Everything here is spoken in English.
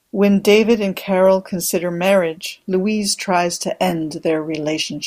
When David and Carol consider marriage, Louise tries to end their relationship.